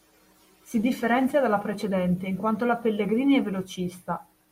Si differenzia dalla precedente in quanto la Pellegrini è velocista